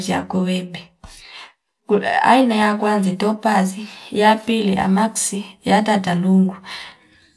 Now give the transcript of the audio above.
ziyako wembe kul aina ya kwanza itopazi ya pili amaxi yatata lungu